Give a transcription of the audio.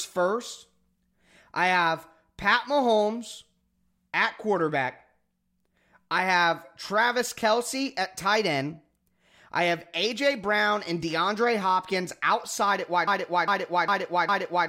first. I have Pat Mahomes at quarterback. I have Travis Kelce at tight end. I have AJ Brown and DeAndre Hopkins outside at wide